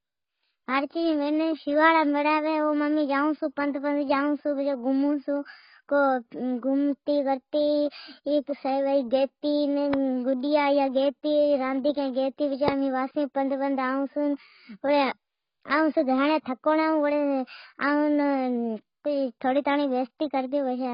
مارچی جی مھینی سواڑا مھیڑا آوی چھے اوم امی جائون چھو ن، پند پند جائوں سون گھمتی مٹائی گئتے گڈیا ڈجیا گیتے راندیکیں گیتے پچھے پند پند آئو چھون، تھکوڑین ھون چھون ۔ گھڑین تکھوڑین ھوں پچھی تھوڑی تائیں تھوڑی تائین بیستے کرتی